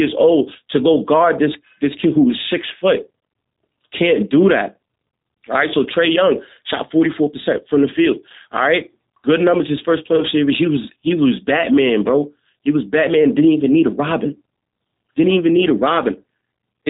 years old to go guard this, this kid who is six foot. Can't do that. All right, so Trae Young shot 44% from the field. All right. Good numbers his first playoff series. He was he was Batman, bro. He was Batman, didn't even need a Robin. Didn't even need a Robin